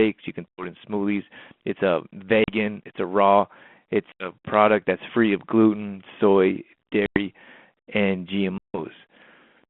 shakes, you can it in smoothies. It's a vegan, it's a raw, it's product that's free of gluten, soy, dairy, and GMOs.